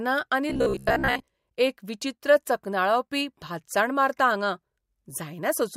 आनी लुयतनाय एक विचित्र चकनळावपी भातसाण मारता हांगां. जायना सोंसूंक.